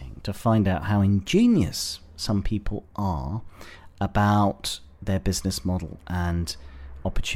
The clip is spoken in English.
to find out how ingenious some people are about their business model and